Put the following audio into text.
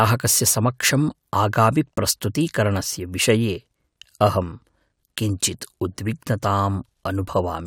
ग्राहकस्य समक्षम् आगामिप्रस्तुतीकरणस्य विषये अहं किञ्चिद् उद्विग्नताम् अनुभवामि।